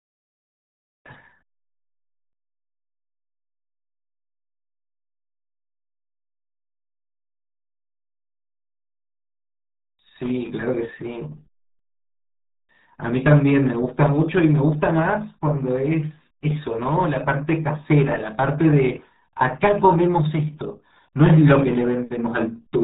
Sí, claro que sí. A mí también me gusta mucho y me gusta más cuando es eso, ¿no? La parte casera, la parte de acá comemos esto. No es lo que le vendemos al